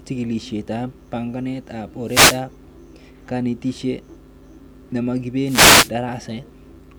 chikilishet ab panganet ab oret ab kenetishe nemakipendi daraset